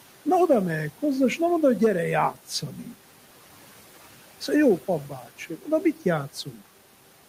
Na, oda megyek hozzá, és na mondom, gyere játszani. Szóval jó papbácsi, mondom, mit játszunk?